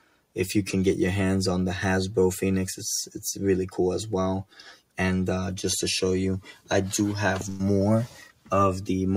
if you can get your hands on the Hasbro Phoenix, it's it's really cool as well. And uh, just to show you, I do have more of the